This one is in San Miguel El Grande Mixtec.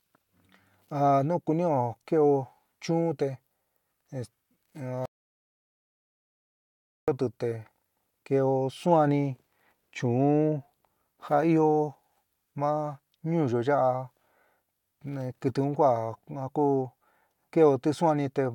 Ja nu kunió keo chuún te sava'ayótɨ te keo suanní chu'un ja ió ma ñuúyo ya'a, kɨtɨ un kua a ku keotɨ suan te